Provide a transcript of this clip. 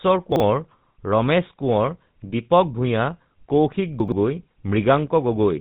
Konwar Ramesh Konwar Dipak Bhuyan Kaushik Gogoi Mriganka Gogoi